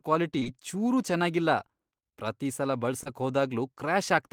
quality ಚೂರೂ ಚೆನಾಗಿಲ್ಲ, ಪ್ರತೀ ಸಲ ಬಳ್ಸಕ್ ಹೋದಾಗ್ಲೂ ಕ್ರ್ಯಾಷ್ ಆಗ್ತಾ